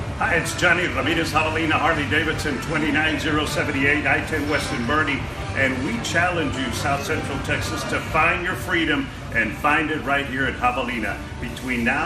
Hi, it's Johnny Ramirez Javelina, Harley Davidson 29078, I 10 Western Boerne, and we challenge you, South Central Texas, to find your freedom and find it right here at Javelina. Between now